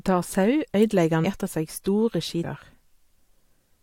tar sau, øydelegg han etter seg store skithaugar.